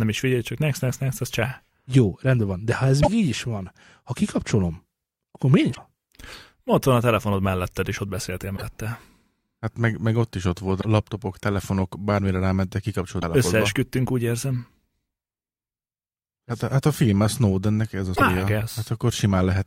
is figyelj, csak next, next, next, az csá. Jó, rendben van. De ha ez még így is van, ha kikapcsolom, akkor miért nincs Ott van a telefonod melletted, és ott beszéltél mellette. Hát meg, meg ott is ott voltak laptopok, telefonok, bármire rámentek, kikapcsoltál a Összeesküdtünk, úgy érzem. Hát, hát a film, a Snowdennek ez a sztoria. Hát akkor simán lehet